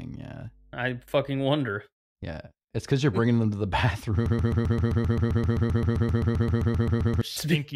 Yeah. I fucking wonder. Yeah. It's because you're bringing them to the bathroom. Those stinky